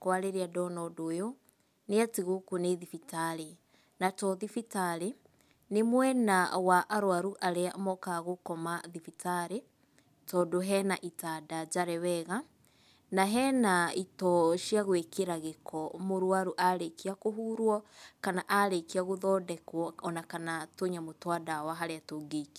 rĩrĩa ndona ũndũ ũyũ, nĩ atĩ gũkũ nĩ thibitarĩ, na to thibitarĩ, nĩ mwena wa arũaru arĩa mokaga gũkoma thibitarĩ, tondũ hena itanda njare wega, na hena itoo cia gwĩkĩra gĩko mũrũaru arĩkia kũhurwo, kana arĩkia gũthondekwo ona kana tũnyamũ twa ndawa harĩa tũngĩikio.